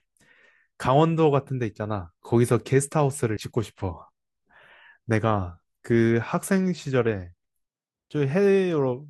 강원도 같은 데 있잖아. 거기서 게스트하우스를 짓고 싶어. 내가 그 학생 시절에 저 해외로